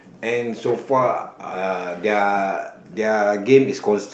and so far uh their their game is constant